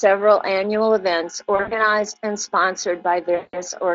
several annual events organized and sponsored by various